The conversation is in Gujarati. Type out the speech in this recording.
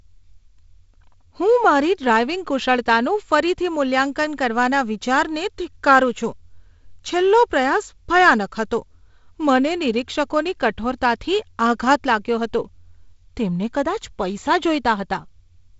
હું મારી ડ્રાઇવિંગ કુશળતાનું ફરીથી મૂલ્યાંકન કરવાના વિચારને ધિક્કારું છું. છેલ્લો પ્રયાસ ભયાનક હતો. મને નિરીક્ષકોની કઠોરતાથી આઘાત લાગ્યો હતો, તેમને કદાચ પૈસા જોઈતા હતા.